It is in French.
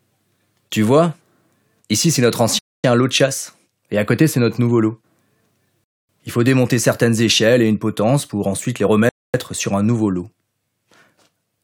Tu vois Ici c'est notre ancien lot de chasse et à côté c'est notre nouveau lot. Il faut démonter certaines échelles et une potence pour ensuite les remettre sur un nouveau lot.